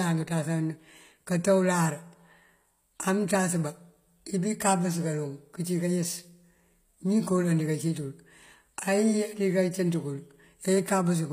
ţasan kato uláar amënţas mbá imbí kankës kaloŋ këcí káayës ní koloŋ dí kancí ţul. Ayër dí kancíinţ kël ekankës